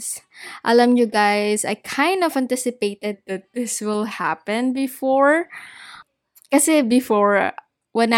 Alam you guys, I kind of anticipated that this will happen before. Kasi before, when